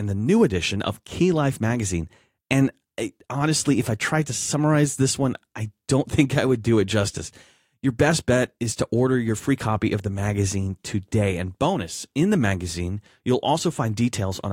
in the new edition of Key Life magazine. And I, honestly, if I tried to summarize this one, I don't think I would do it justice. Your best bet is to order your free copy of the magazine today. And bonus, in the magazine, you'll also find details on